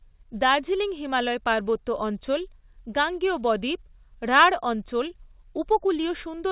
দার্জিলিং হিমালয় পার্বত্য অঞ্চল, গাঙ্গেয় ব দ্বীপ, রাঢ় অঞ্চল, উপকূলীয় সুন্দরবন